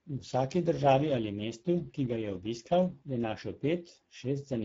V vsaki državi ali mestu, ki ga je obiskal, je našel pet, šest